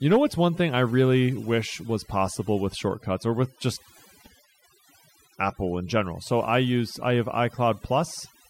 you know what's one thing I really wish was possible with shortcuts or with just Apple in general. So I use I have iCloud Plus,